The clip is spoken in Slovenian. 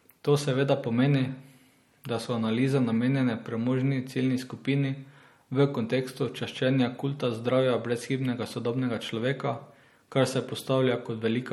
To seveda pomeni, da so analize namenjene premožni ciljni skupini, v kontekstu čaščenja kulta zdravja brezhibnega sodobnega človeka, kar se postavlja kot velika